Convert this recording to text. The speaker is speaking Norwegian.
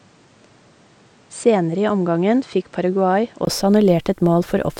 Senere i omgangen fikk Paraguay også annullert et mål for